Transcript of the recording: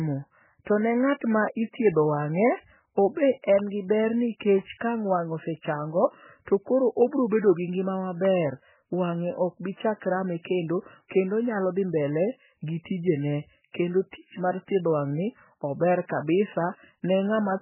To ne ngat me ithiedho wang'e obe en gi ber nikech ka ang' wang'e osechango to koro obiro bedo gi ngima maber. Wang'e ok be chak rame kendo. Kendo onyalo dhi mbele gi tijene. Kendo tich mar thiedho wang' ni ober kabisa ne ng'ama